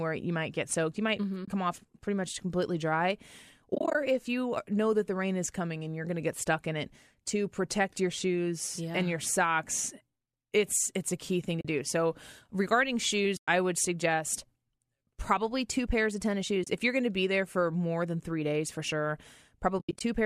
where you might get soaked. You might mm-hmm. come off pretty much completely dry. Or if you know that the rain is coming and you're going to get stuck in it, to protect your shoes yeah. and your socks it's it's a key thing to do. So regarding shoes, I would suggest probably two pairs of tennis shoes. If you're going to be there for more than 3 days for sure, probably two pairs